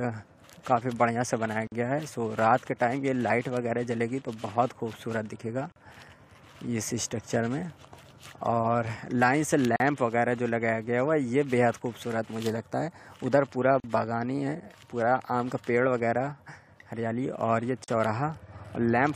काफ़ी बढ़िया से बनाया गया है सो रात के टाइम ये लाइट वगैरह जलेगी तो बहुत खूबसूरत दिखेगा इस स्ट्रक्चर में और लाइन से लैंप वगैरह जो लगाया गया हुआ है ये बेहद खूबसूरत मुझे लगता है उधर पूरा बागानी है पूरा आम का पेड़ वगैरह हरियाली और ये चौराहा और लैम्प